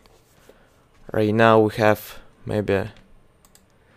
Right now we have maybe